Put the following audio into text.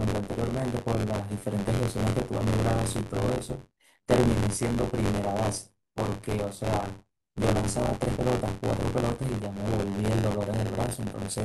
comenté anteriormente, por las diferentes lesiones que tuve en mi brazo y todo eso, terminé siendo primera base, porque, o sea, yo lanzaba tres pelotas, cuatro pelotas y ya me volvía el dolor en el brazo, entonces